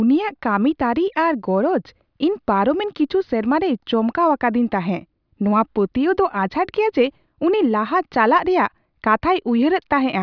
ᱩᱱᱤᱭᱟᱜ ᱠᱟᱹᱢᱤ ᱛᱟᱹᱨᱤ ᱟᱨ ᱜᱚᱨᱚᱡ ᱤᱧ ᱯᱟᱨᱚᱢᱮᱱ ᱠᱤᱪᱷᱤ ᱥᱮᱨᱢᱟ ᱨᱮᱭ ᱪᱚᱢᱠᱟᱣ ᱟᱠᱟᱫᱤᱧ ᱛᱟᱦᱮᱸᱜ; ᱱᱚᱶᱟ ᱯᱟᱹᱛᱭᱟᱹᱣ ᱫᱚ ᱟᱡᱷᱟᱴᱟ ᱜᱮᱭᱟ ᱡᱮ ᱩᱱᱤ ᱞᱟᱦᱟ ᱪᱟᱞᱟᱜ ᱨᱮᱭᱟᱜ ᱠᱟᱛᱷᱟᱭ ᱩᱭᱦᱟᱹᱨᱮᱫ ᱛᱟᱦᱮᱸᱜᱼᱟ᱾